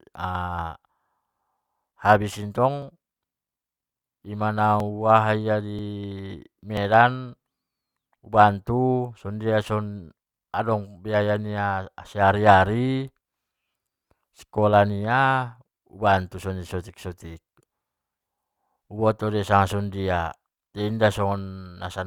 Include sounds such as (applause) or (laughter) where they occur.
(hesitation) habis in tong, ima nahu aha ia di (hesitation) medan ubantu ia kuliah soni, adong biaya nia sadari, kuliah nia ubantu soni saotik-otik, uboto do ia sanga songon dia, ia inda songon